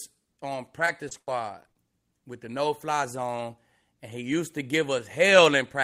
on practice squad with the no fly zone, and he used to give us hell in